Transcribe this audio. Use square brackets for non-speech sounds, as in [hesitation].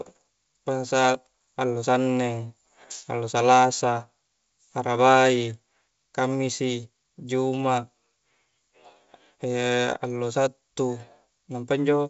bangsa allo sanneg allo salasa, arabai kammisi juma' [hesitation] allo sattu nampa injo